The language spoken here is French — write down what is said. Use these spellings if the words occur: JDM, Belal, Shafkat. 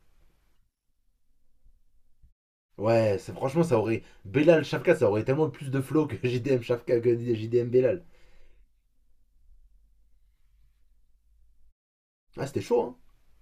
Ouais, franchement ça aurait. Belal Shafkat ça aurait tellement plus de flow que JDM Shafkat que JDM Belal. Ah c'était chaud hein